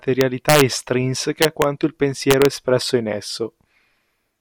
"materialità estrinseca" quanto il pensiero espresso in esso.